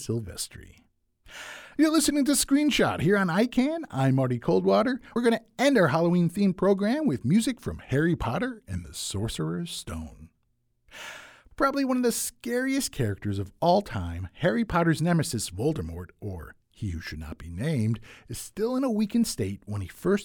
Silvestri. You're listening to Screenshot here on ICAN. I'm Marty Coldwater. We're going to end our Halloween themed program with music from Harry Potter and the Sorcerer's Stone. Probably one of the scariest characters of all time, Harry Potter's nemesis Voldemort, or he who should not be named, is still in a weakened state when he first